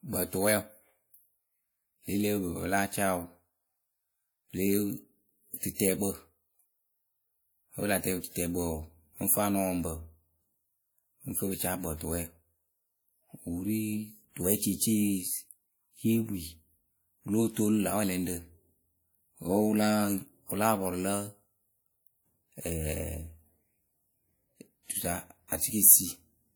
Kpǝǝtʊweʊ lě elepǝ ŋpɨŋpɨ pɨ láa caa wǝ. Pǝ lée yee wǝtɨtɛɛkpǝ wǝ́ pɨ la tɛɛ wǝtɨtɛɛkpǝ wɔɔ, ŋ fɨ anɔpɔŋpǝ ŋ fɨ pɨ caa kpǝǝtʊwɛɛ. ŋ wǝ wǝ ri tʊwɛɛceecee yée wii wǝ lóo toolu lǎ wɛlɛŋrǝ wǝ́ wǝ láa pɔrʊ lǝ ɛɛ tusa atikesii.